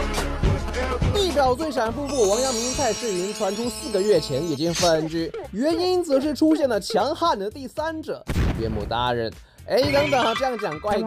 地表最闪夫妇王阳明再世音传出四个月前已经分居，原因则是出现了强悍的第三者。岳母大人，哎等等，这样讲怪